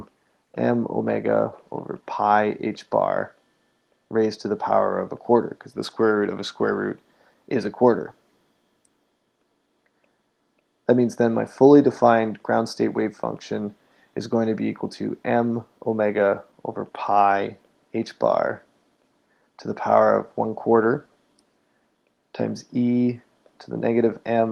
m omega over pi h bar raised to the power of a quarter, because the square root of a square root is a quarter. That means then my fully defined ground state wave function is going to be equal to m omega over pi h bar to the power of 1 quarter times e to the negative m